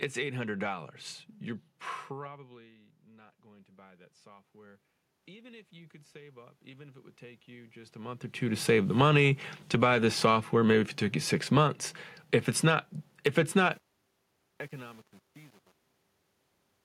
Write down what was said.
it's $800. You're probably not going to buy that software. Even if you could save up, even if it would take you just a month or two to save the money to buy this software, maybe if it took you six months, if it's not if it's not economically feasible, you know